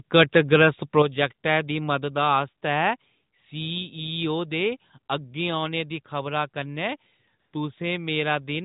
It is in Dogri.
संकटग्रस्त प्रोजैक्टै दी मददा आस्तै सी.ई.ओ. दे अग्गें औने दी खबरा कन्नै तुसें मेरा दिन